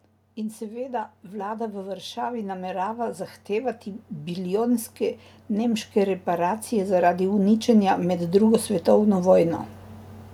In seveda, vlada v Varšavi namerava zahtevati bilijonske nemške reparacije zaradi uničenja med drugo svetovno vojno.